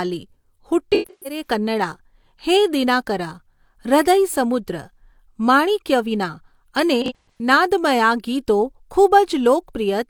'હુટ્ટીડેરે કન્નડા', 'હે દિનાકરા', 'હૃદયસમુદ્ર', 'માણિક્યવીના' અને 'નાદમયા' ગીતો ખૂબ જ લોકપ્રિય